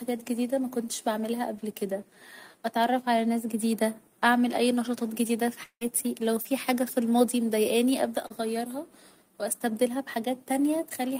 حاجات جديدة مكنتش بعملها قبل كده أتعرف على ناس جديدة اعمل اي نشاطات جديدة في حياتي لو في حاجة في الماضي مضايقاني ابدأ اغيرها و استبدلها بحاجات تانية تخلي